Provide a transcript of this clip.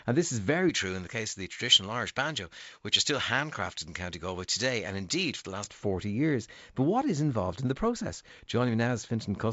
And this is very true in the case of the traditional Irish banjo, which are still handcrafted in County Galway today, and indeed for the last 40 years. But what is involved in the process? Joining me now is Fintan